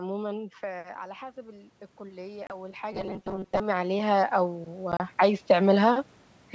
كعموما ف- على حسب ال- الكلية او الحاجة اللي انت منتمي عليها او عايز تعملها